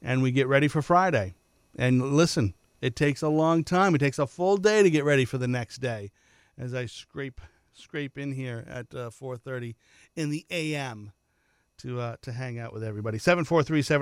and we get ready for Friday. And listen, it takes a long time. It takes a full day to get ready for the next day as I scrape scrape in here at uh, 4:30 in the a.m to uh, to hang out with everybody. 743